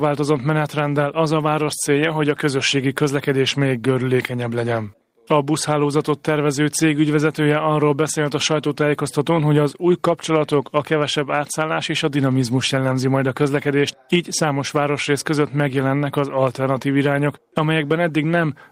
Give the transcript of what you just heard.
megváltozott menetrenddel az a város célja, hogy a közösségi közlekedés még görülékenyebb legyen. A buszhálózatot tervező cég ügyvezetője arról beszélt a sajtótájékoztatón, hogy az új kapcsolatok, a kevesebb átszállás és a dinamizmus jellemzi majd a közlekedést, így számos városrész között megjelennek az alternatív irányok, amelyekben eddig nem,